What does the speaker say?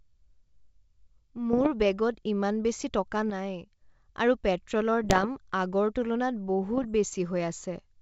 মোৰ বেগত ইমান বেছি টকা নাই আৰু পেট্ৰলৰ দাম আগৰ তুলনাত বহুত বেছি হৈ আছে।